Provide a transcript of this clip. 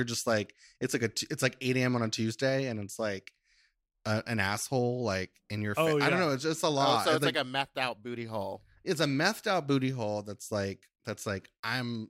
just like it's like a it's like eight a.m. on a Tuesday and it's like a, an asshole like in your face. Oh, yeah. I don't know. It's just a lot. Oh, so it's like, like, a methed out booty hole. It's a methed out booty hole that's like that's like I'm